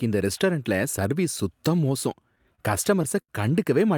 இந்த ரெஸ்டாரண்ட்ல சர்வீஸ் சுத்த மோசம், கஸ்டமர்ஸ கண்டுக்கவே